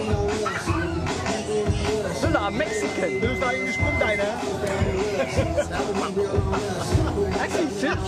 Look like a Mexican. Looks like English Monday now. Actually suits